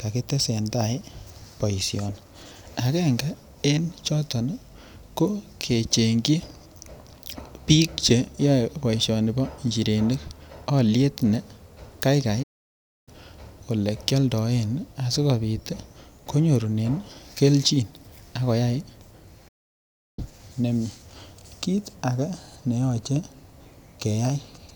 kakitesentai boishoni agenge en choton nii ko kechengi bik cheyoe boishoni bo inchirenik oliet ne Kai Kai olekiodoen sikopit konyorunen keljin ak koyai nemie. Kit age neyoche keyai